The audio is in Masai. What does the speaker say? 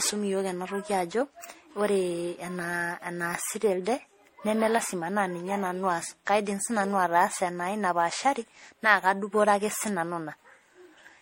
neisum iyiok ena toki ajo ore ena asita else nemelasima naa Nanu aas. Kaidim sii Nanu ataasa enai napashari naa kadupore Ake sii Nanu ina.